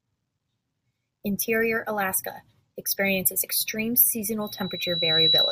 Interior Alaska experiences extreme seasonal temperature variability.